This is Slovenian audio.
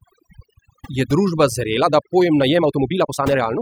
Je družba zrela, da pojem najem avtomobila postane realnost?